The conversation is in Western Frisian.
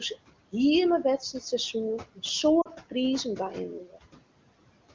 it hiele wedstriidseizoen in soad prizen byinoar.